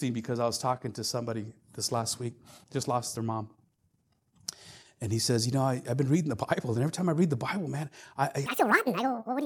because I was talking to somebody this last week, just lost their mom and he says, You know, I, have been reading the Bible, and every time I read the Bible, man, I, I, I, feel rotten. I go, Well, what do you